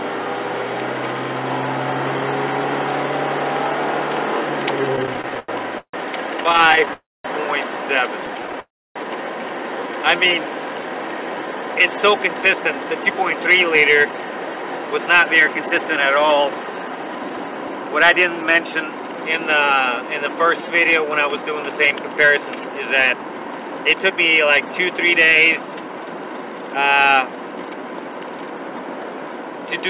Five point seven. I mean, it's so consistent. The 2.3 liter was not very consistent at all. What I didn't mention in the in the first video when I was doing the same comparisons is that it took me like two three days uh, to do